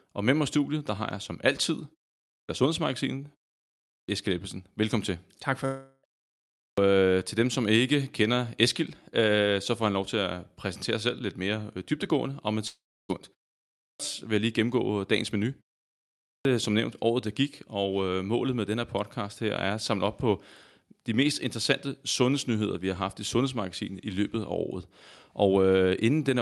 Og med mig i studiet, der har jeg som altid, Sundhedsmagasinet, Eskild Ebbelsen. Velkommen til. Tak for øh, til dem, som ikke kender Eskild, øh, så får han lov til at præsentere sig selv lidt mere øh, dybtegående om et først vil jeg lige gennemgå dagens menu. det som nævnt året, der gik, og øh, målet med den her podcast her er at samle op på de mest interessante sundhedsnyheder, vi har haft i Sundhedsmagasinet i løbet af året. Og øh, inden den her